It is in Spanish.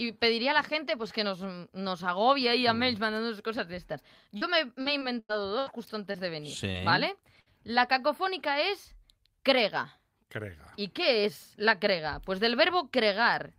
y pediría a la gente pues que nos, nos agobie ahí a mails mandando cosas de estas. Yo me, he inventado dos justo antes de venir, ¿vale? La cacofónica es crega. Crega. ¿Y qué es la crega? Pues del verbo cregar,